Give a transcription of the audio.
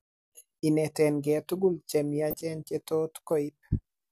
Ineten gee tugul che miachen che tot koib.